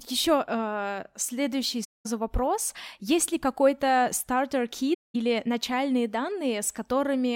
еще э, следующий сразу вопрос. Есть ли какой-то стартер-кит или начальные данные, с которыми,